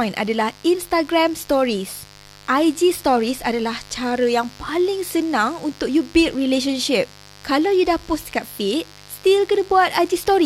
point adalah Instagram stories. IG stories adalah cara yang paling senang untuk you build relationship kalau you dah post kat feed, still kena buat IG story